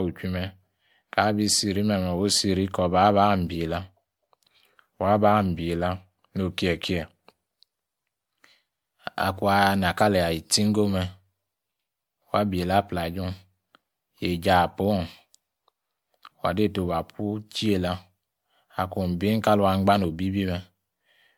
wichuri me, kaah bisiri meme, wu siri, kor bah mbiela no' kiekie akunayo na kali tsi ingo me, wa beela' plajun. Yejapaong, yeja" pong wa deta oba pu Achei laakun bi ka lun angbang bibime.